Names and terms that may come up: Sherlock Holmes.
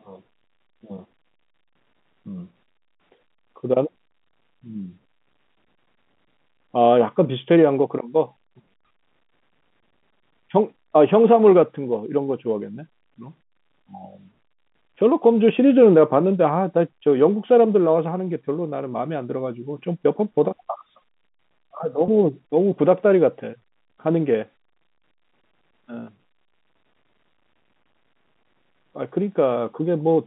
어, 어, 음. 그다음, 음. 아, 약간 비스테리한 거 그런 거. 형, 아, 형사물 같은 거 이런 거 좋아하겠네. 그럼? 어. 셜록 홈즈 시리즈는 내가 봤는데 아, 나 저 영국 사람들 나와서 하는 게 별로 나는 마음에 안 들어가지고 좀 몇 번 보다가 말았어. 아, 너무 너무 구닥다리 같아. 하는 게. 어. 아, 그러니까 그게 뭐